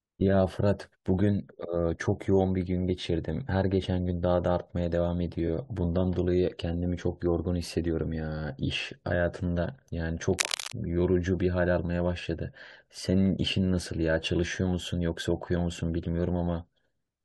Ya Fırat bugün e, çok yoğun bir gün geçirdim. Her geçen gün daha da artmaya devam ediyor. Bundan dolayı kendimi çok yorgun hissediyorum ya. İş hayatımda yani çok yorucu bir hal almaya başladı. Senin işin nasıl ya? Çalışıyor musun yoksa okuyor musun bilmiyorum ama.